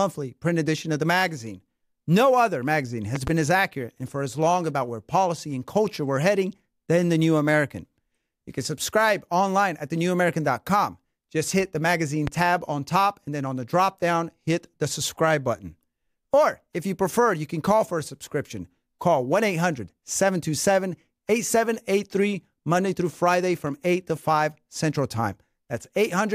monthly print edition of the magazine. No other magazine has been as accurate and for as long about where policy and culture were heading than the New American. You can subscribe online at thenewamerican.com. Just hit the magazine tab on top and then on the drop down, hit the subscribe button. Or if you prefer, you can call for a subscription. Call 1 800 727 8783 Monday through Friday from 8 to 5 Central Time. That's 800